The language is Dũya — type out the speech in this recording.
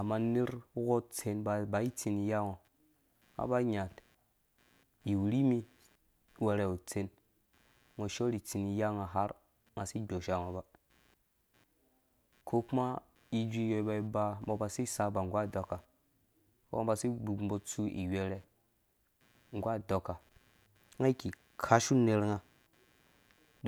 ukama uner uwo atsen oba itsĩ ni iyango, nga aba iwurimi uwɛrɛ awu utsen, ungo ushiɔ ri itsĩ yi iyanga uhar unga uko kuma ijui iyø baiba umbo aba asi isaba nggu aɔka uko umbɔ asi igbupu mbɔ utsuu iwerhɛ nggu adɔka unga kikashu unernga